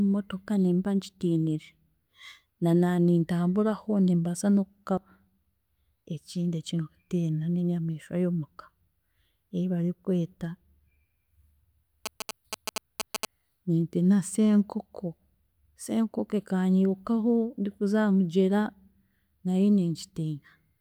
omu motoka nimba ngintiinire, na naanintambura ho nimbaasa n'okukaba. Ekindi ekindikutiina n'enyamiishwa y'omuka ei barikweta, nintiina senkoko, senkoko ekaanyirukaho ndikuza aha mugyera, nayo ningitiina.